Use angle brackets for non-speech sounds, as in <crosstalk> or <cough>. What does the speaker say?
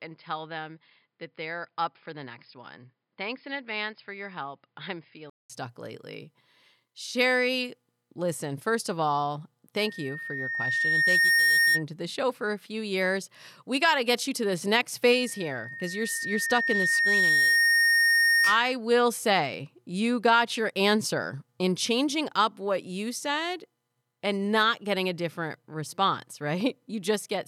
and tell them that they're up for the next one? Thanks in advance for your help. <laughs> I'm feeling stuck lately. Sherry, listen, first of all, thank you for your question and thank you for listening to the show for a few years. We got to get you to this next phase here because you're you're stuck in this screening loop. I will say you got your answer in changing up what you said and not getting a different response, right? You just get